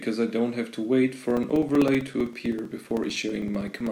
because I don't have to wait for an overlay to appear before issuing my command.